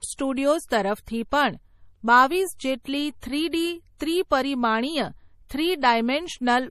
studios તરફથી પણ, બાવીસ જેટલી થ્રી ડી ત્રિપરિમાણિય, થ્રી ડાઈમેન્શનલ